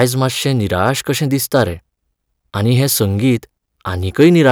आयज मातशें निराश कशें दिसता रे, आनी हें संगीत आनीकय निराश